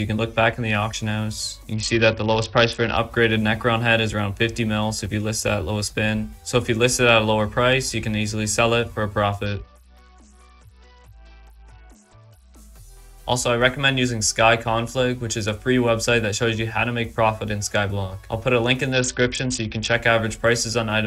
you can look back in the auction house. You see that the lowest price for an upgraded Necron head is around 50 mil, so if you list that lowest bin. So if you list it at a lower price, you can easily sell it for a profit. Also, I recommend using Sky which is a free website that shows you how to make profit in Skyblock. I'll put a link in the description so you can check average prices on items